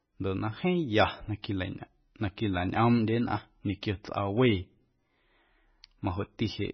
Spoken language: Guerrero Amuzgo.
ndoꞌ na jeeⁿ ya na quilañꞌoomꞌndye nnꞌaⁿ ñequio tsꞌawee, majoꞌti